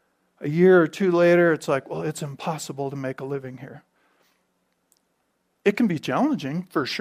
A year or two later, it's like, well, it's impossible to make a living here. It can be challenging for